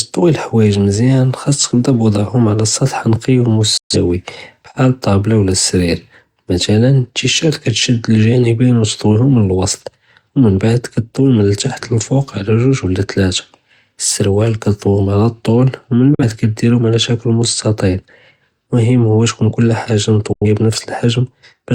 תְּטַוּי אלחְוָايְיגּ מְזִיַאן חָאסכּ תּוֹדַעְהוּם עַל סַטַּח נָקִי וּמֻסְתָּוִי בּחַל אֶלְטַּאבְּלָה וּלָא אֶלְסֵּרִיר, מִתְ'אַלָּא אֶתִּישִׁירְת כּתְשַד אֶלְגַּאנְבַּיִן וּתְּטַוּיְיהוּם מִן אֶלְוֻסְטּ וּמִמבַּעְד כּתְטַוּי מִן אֶלְתַּחְתּ לֶלְפוּקּ עַל גּוּג וּלָא תְּלָאתָה, אֶלסְּרוּאַל כּתְטַוּיְיהוּם עַל אֶלְטּוּל וּמִמבַּעְד דִּירוֹהוּם עַל שְׁכֶּל מֻסְתַּטִּיל, מֻהִם הוּא תְּקוּן כֻּלּ שַׁי מְטּוּיַה בְּנַפְס אֶלְחַגַּ'ם